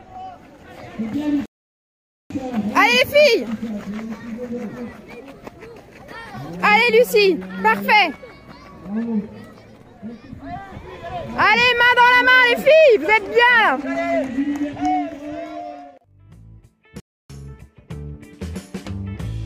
Allez filles Allez Lucie, parfait Allez, main dans la main les filles, vous êtes bien